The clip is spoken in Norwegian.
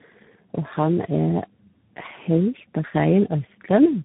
Og han er heilt rein østlending.